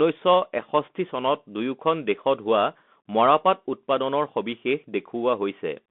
১৯৬১ চনত দুয়োখন দেশত হোৱা মৰাপাট উৎপাদনৰ সবিশেষ দেখুওৱা হৈছে: